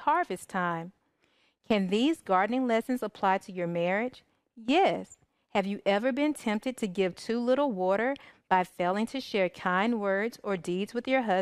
harvest time. Can these gardening lessons apply to your marriage? Yes. Have you ever been tempted to give too little water by failing to share kind words or deeds with your